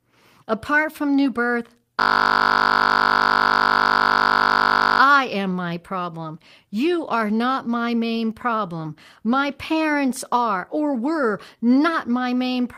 Apart from new birth, I am my problem. You are not my main problem. My parents are or were not my main problem. My enemies are not my main problem.